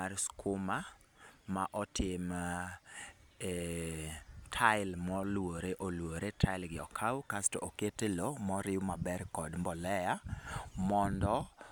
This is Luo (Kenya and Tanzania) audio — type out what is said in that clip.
mar skuma, ma otim eh tael ma oluore oluore. Tael gi okaw tokete lowo moriw maber kod mbolea mondo